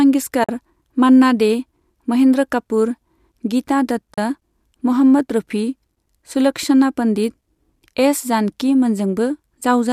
Mangeshkar, Manna Dey, Mahendra Kapoor, Geeta Dutt, Mohammed Rafi, Sulakshana Pandit, S Janaki मोनजोंबो जावजा